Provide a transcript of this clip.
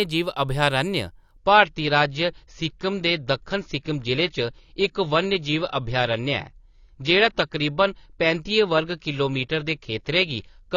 वन्यजीव अभयारण्य भारती राज्य सिक्किम दे दक्खन सिक्किम जिले च इक वन्यजीव अभयारण्य ऐ जेह्‌‌ड़ा तकरीबन पैंतियें वर्ग किल्लोमीटर दे खेतरै गी